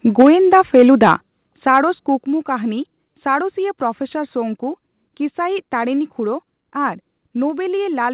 ᱜᱳᱭᱮᱱᱫᱟ ᱯᱷᱮᱞᱩᱫᱟ, ᱥᱟᱬᱮᱥ ᱠᱩᱠᱢᱩᱠᱟᱹᱦᱱᱤ ᱥᱟᱬᱮᱥᱤᱭᱟ ᱯᱨᱚᱯᱷᱮᱥᱚᱨ ᱥᱚᱝᱠᱩ, ᱠᱤᱥᱟᱹᱤᱪ ᱛᱟᱨᱤᱱᱤᱠᱷᱩᱲᱳ ᱟᱨ ᱱᱳᱵᱮᱞᱤᱭᱟ